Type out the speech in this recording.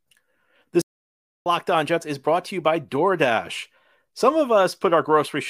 This Locked On Jets is brought to you by DoorDash. Some of us put our grocery